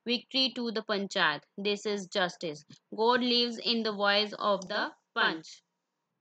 Victory to the Panchayat. This is justice. God lives in the voice of the Panch.